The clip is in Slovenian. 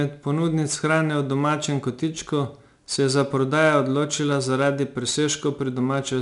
ponudnic hrane v Domačem kotičku, se je za prodajo odločila zaradi presežkov pri domači